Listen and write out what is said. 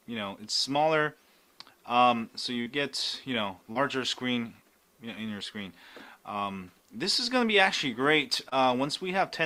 you know it's smaller um, so you get you know larger screen in your screen. Um, this is going to be actually great uh, once we have